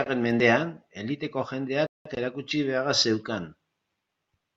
mendean, eliteko jendeak erakutsi beharra zeukan.